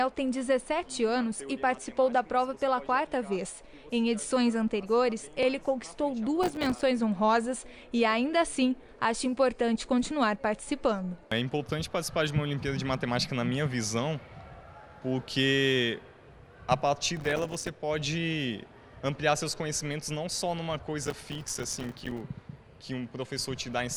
tem 17 anos e participou da prova pela quarta vez. Em edições anteriores, ele conquistou duas menções honrosas e ainda assim acha importante continuar participando. É importante participar de uma Olimpíada de Matemática na minha visão, porque a partir dela você pode ampliar seus conhecimentos não só numa coisa fixa, assim, que, o, que um professor te dá em